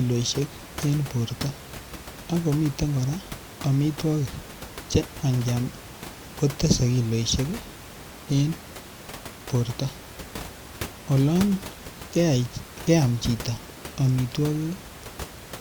kiloisiek en borto ak komiten kora amitwogik Che angiam kotese kiloisiek en borto oloon keam chito amitwogik